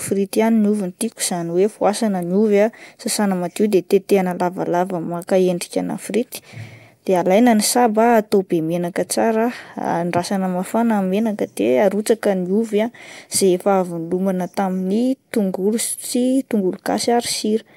frity ihany ny ovy no tiako izany hoe voasana ny ovy ah sasana madio de tetehina lavalava maka endrikana frity de alaina ny saba ah atao be menaka tsara ah, andrasana mafana ny menaka de arotsaka ny ovy ah izay efa avy nolomana tamin'ny tongolo sy tongolo gasy ary sira